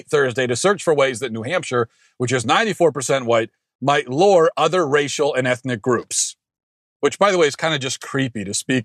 Thursday to search for ways that New Hampshire, which is 94% white, might lure other racial and ethnic groups. Which, by the way, is kind of just creepy to speak